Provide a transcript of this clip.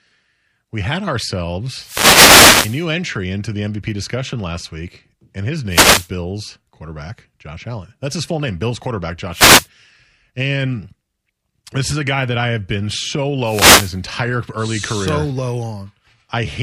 we had ourselves a new entry into the MVP discussion last week, and his name is Bills quarterback Josh Allen. That's his full name, Bills quarterback Josh Allen. And this is a guy that I have been so low on his entire early career. So low on. I